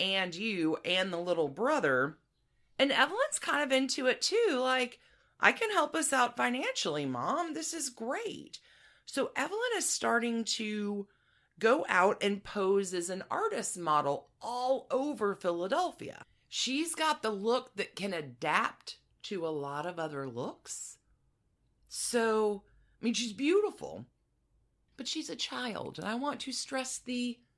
and you and the little brother. And Evelyn's kind of into it too. Like, I can help us out financially, mom. This is great. So Evelyn is starting to go out and pose as an artist model all over Philadelphia. She's got the look that can adapt to a lot of other looks. So I mean, she's beautiful, but she's a child. And I want to stress the